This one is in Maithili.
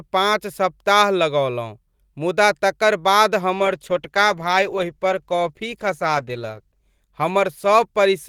पाँच सप्ताह लगौलहुँ मुदा तकर बाद हमर छोटका भाय ओहि पर कॉफी खसा देलक। हमर सब परिश्रम